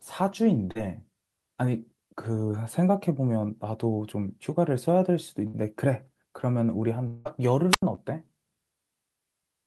4주인데, 아니, 그, 생각해보면 나도 좀 휴가를 써야 될 수도 있는데, 그래. 그러면 우리 한 딱 열흘은 어때?